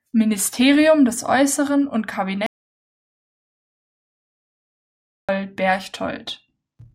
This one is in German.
Ministerium des Äußeren und Kabinettschef Leopold Berchtold.